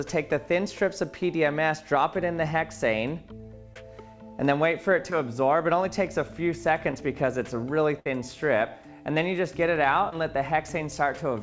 is take the thin strips of PDMS, drop it in the hexane, and then wait for it to absorb. It only takes a few seconds because it's a really thin strip. And then you just get it out and let the hexane start to